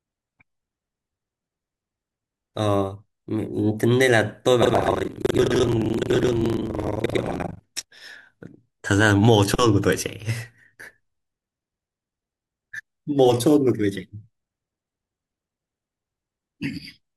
ờ m- thế nên là tôi bảo yêu đương yêu đương nó kiểu là thật ra là mồ chôn của tuổi trẻ mồ chôn của tuổi trẻ